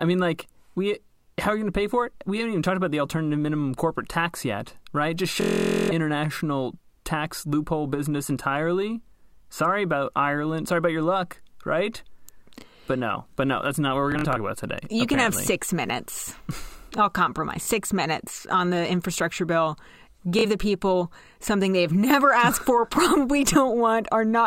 I mean, like, we how are you going to pay for it? We haven't even talked about the alternative minimum corporate tax yet, right? Just shut international tax loophole business entirely. Sorry about Ireland. Sorry about your luck, right? But no, but no, that's not what we're going to talk about today. You apparently. can have six minutes. I'll compromise. Six minutes on the infrastructure bill. Give the people something they've never asked for, probably don't want, are not